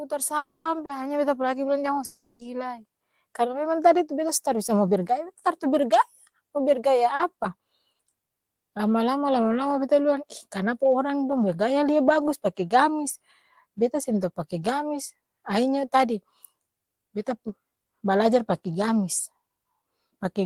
saaampee ahi nya beta pung laki bilang jang ose pigi lai, karna memang tadi tu beta su tar bisa mo bergaya, beta tar tau bergaya! Mo bergaya apa? Lama-lama lama-lama-beta bilang ih kanapa orang dong bergaya lia bagus pake gamis? Beta seng tau pake gamis ahi nyatadi, beta pu balajar pake gamis, pake